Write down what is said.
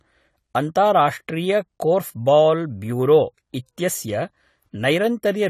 अन्ताराष्ट्रियकोर्फ्बौल् bureau इत्यस्य नैरन्तर्यरूपेण